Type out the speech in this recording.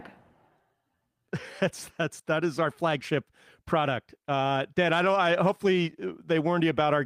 that's that's that is our flagship product. Uh, Dan, I don't. I hopefully uh, they warned you about our